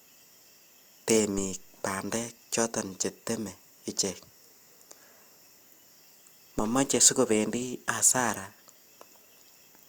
temiik bandek choton cheteme ichek, momoche sikobendi asara